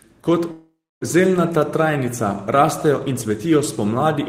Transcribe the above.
Kot zelnata trajnica rastejo in cvetijo spomladi